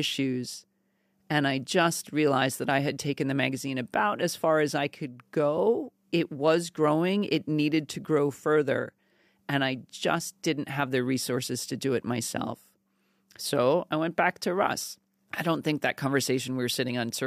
issues. And I just realized that I had taken the magazine about as far as I could go. It was growing, it needed to grow further. And I just didn't have the resources to do it myself. So I went back to Russ. I don't think that conversation we were sitting on